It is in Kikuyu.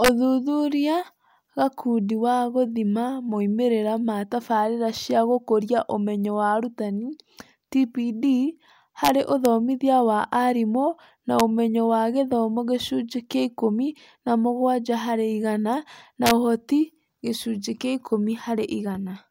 Ũthuthurĩa gakundi wa gũthima moimĩrĩra ma tabarĩĩra cia gũkũria ũmenyo wa arutani (TPD) harĩ uthomithia wa arĩĩmu na ũmenyo wa gĩthomo gĩcunjĩ kĩa ikũmi na mũgwanja harĩ igana, na ũhoti gĩcunjĩ kĩa ikũmi harĩ ĩgana.